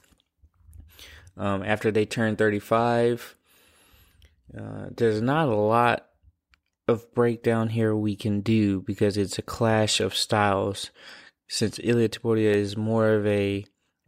um, after they turn 35. Uh, there's not a lot of breakdown here we can do because it's a clash of styles. Since Ilia Topuria is more of a